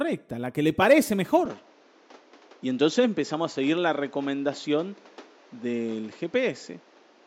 correcta, la que le parece mejor. Y entonces empezamos a seguir la recomendación del GPS